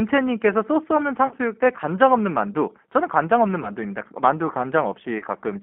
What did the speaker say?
은채님께서 소스 없는 탕수육 대 간장 없는 만두. 저는 간장 없는 만두입니다. 만두 간장 없이 가끔